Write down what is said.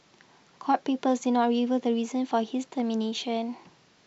court papers not reveal the reason for his termination